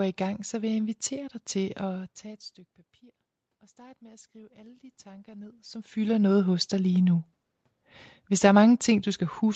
i gang, så vil jeg invitere dig til at tage et stykke papir og starte med at skrive alle de tanker ned, som fylder noget hos dig lige nu. Hvis der er mange ting, du skal